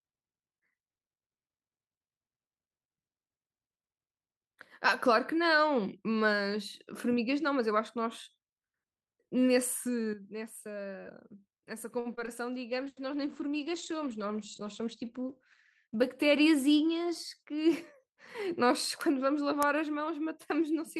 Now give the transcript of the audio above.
Ah, claro que não, mas formigas não, mas eu acho que nós nesse, nessa, nessa comparação, digamos, nós nem formigas somos, nós, nós somos tipo bactériazinhas que nós, quando vamos lavar as mãos, matamos não sei